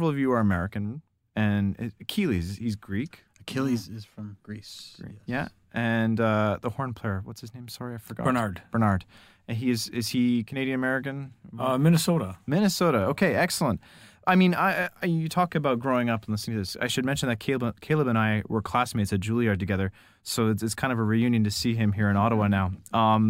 of you are American, and Achilles, he's Greek. Achilles is from Greece. Greece. Yes. Yeah, and uh, the horn player, what's his name? Sorry, I forgot. Bernard. Bernard. And he is is he Canadian American? Uh, Minnesota. Minnesota. Okay, excellent. I mean, I, I, you talk about growing up and listening to this. I should mention that Caleb, Caleb and I were classmates at Juilliard together, so it's, it's kind of a reunion to see him here in Ottawa mm-hmm. now. Um,